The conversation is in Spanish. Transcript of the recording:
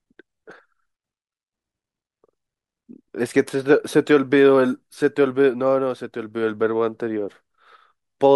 Es que te- se te olvidó el, se te olvidó, no, no, se te olvidó el verbo anterior.